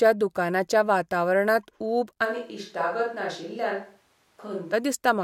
दुकानाच्या वातावरणांत ऊब आनी इश्टागत नाशिल्ल्यान खंत दिसता